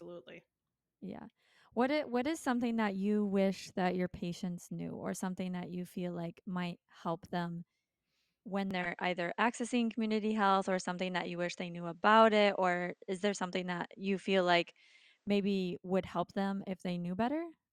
Absolutely. Yeah. What it, what is something that you wish that your patients knew or something that you feel like might help them when they're either accessing community health or something that you wish they knew about it or is there something that you feel like maybe would help them if they knew better